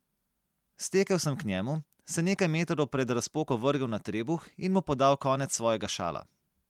Stekel sem k njemu, se nekaj metrov pred razpoko vrgel na trebuh in mu podal konec svojega šala.